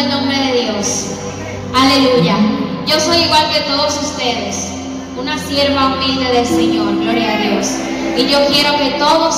el nombre de Dios. Aleluya. Yo soy igual que todos ustedes, una sierva humilde del Señor, gloria a Dios. Y yo quiero que todos